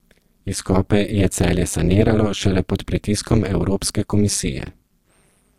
Izkope je Celje saniralo šele pod pritiskom Evropske komisije.